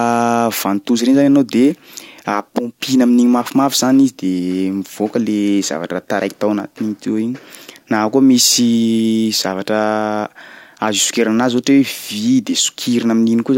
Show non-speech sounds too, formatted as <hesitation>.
ventouse regny zany anao de <hesitation> paompina amin'igny mafimafy zany izy de <noise> mivoaka le zavatra taraiky tao anatin'igny tuyau igny <noise> na koa misy zavatra azo isokirana azy ohatry hoe vy de sokirina amin'igny koa